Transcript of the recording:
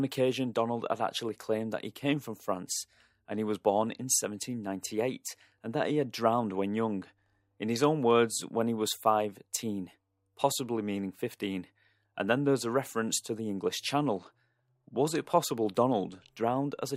occasion, Donald had actually claimed that he came from France and he was born in 1798 and that he had drowned when young in his own words, when he was 15, possibly meaning 15. And then there's a reference to the English Channel. Was it possible Donald drowned as a